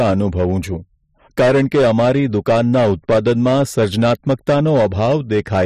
અનુભવું છું કારણ કે અમારી દુકાનના ઉત્પાદનમાં સર્જનાત્મકતાનો અભાવ દેખાય